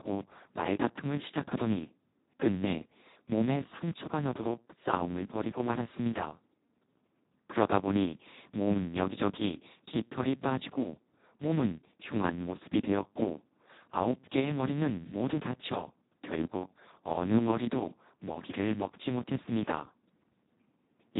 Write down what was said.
말다툼을 시작하더니 끝내 몸에 상처가 나도록 싸움을 벌이고 말았습니다. 그러다 보니 몸 여기저기 깃털이 빠지고 몸은 흉한 모습이 되었고 아홉 개의 머리는 모두 다쳐 결국 어느 머리도 먹이를 먹지 못했습니다.